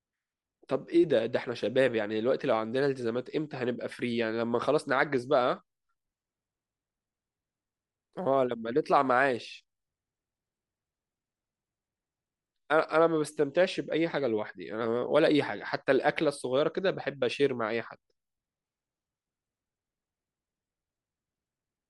طب ايه ده ده احنا شباب يعني دلوقتي لو عندنا التزامات امتى هنبقى فري يعني لما خلاص نعجز بقى اه لما نطلع معاش انا انا ما بستمتعش باي حاجه لوحدي انا ولا اي حاجه حتى الاكله الصغيره كده بحب اشير مع اي حد